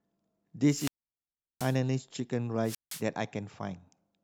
this hainanese chicken rice that I can find